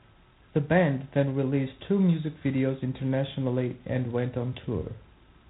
The band then released two music videos internationally and went on tour.